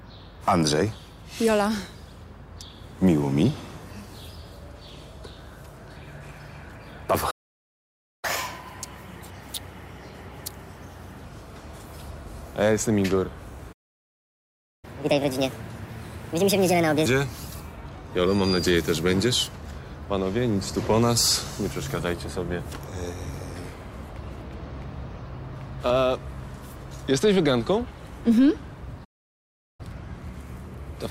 Andrzej. Jola. Miło mi. Paweł. A ja jestem Igor. Witaj w rodzinie. Widzimy się w niedzielę na obiedzie. Jolu, mam nadzieję, też będziesz. Panowie, nic tu po nas. Nie przeszkadzajcie sobie. A e, jesteś wyganką? Mhm. To